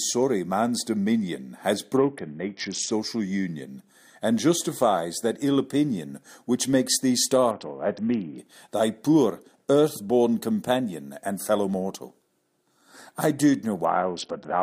sorry man's dominion has broken nature's social union, and justifies that ill opinion which makes thee startle at me, thy poor earth-born companion and fellow mortal. I did no wiles, but thou